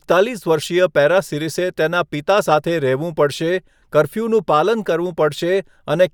એકતાલીસ વર્ષીય પેરાસિરિસે તેના પિતા સાથે રહેવું પડશે, કર્ફ્યુનું પાલન કરવું પડશે અને